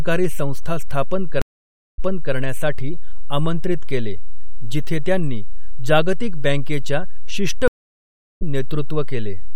सहकारी संस्था स्थापन करण्यासाठी आमंत्रित केले, जिथे त्यांनी जागतिक बँकेच्या शिष्टमंडळाचे नेतृत्व केले.